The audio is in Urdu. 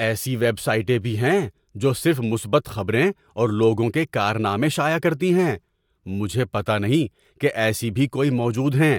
ایسی ویب سائٹیں بھی ہیں جو صرف مثبت خبریں اور لوگوں کے کارنامے شائع کرتی ہیں؟ مجھے پتہ نہیں کہ ایسی بھی کوئی موجود ہیں۔